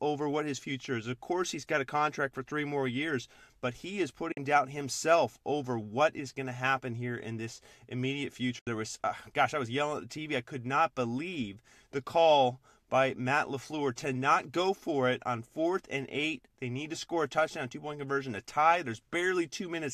over what his future is. Of course, he's got a contract for three more years, but he is putting doubt himself over what is going to happen here in this immediate future. There was, uh, gosh, I was yelling at the TV. I could not believe the call by Matt LaFleur to not go for it on fourth and eight. They need to score a touchdown, two point conversion to tie. There's barely two minutes